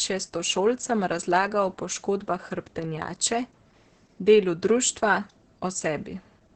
šestošolcem razlaga o poškodbah hrbtenjače, delu društva, o sebi.